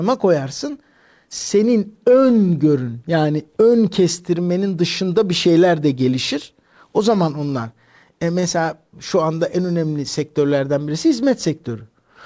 koyarsın senin ön görün yani ön kestirmenin dışında bir şeyler de gelişir. O zaman onlar e mesela şu anda en önemli sektörlerden birisi hizmet sektörü.